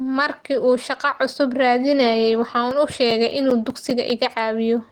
Markii uu shaqo cusub raadinayay waxaan u sheegay inuu dugsiga iga caawiyo.